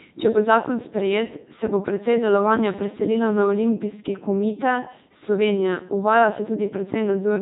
Če bo zakon sprejet, se bo precej delovanja preselilo na Olimpijski komite Slovenije, uvaja se tudi precej nadzornih